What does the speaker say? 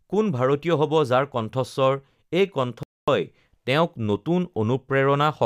কোন ভাৰতীয় হ'ব, যাৰ কণ্ঠস্বৰ, এই কণ্ঠই তেওঁক নতুন অনুপ্ৰেৰণা,